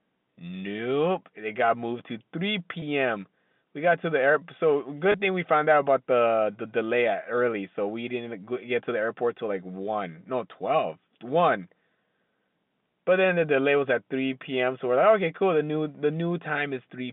Nope, they got moved to 3 p.m we got to the airport. So good thing we found out about the the delay at early. So we didn't get to the airport till like one, no twelve, one. But then the delay was at three p.m. So we're like, okay, cool. The new the new time is three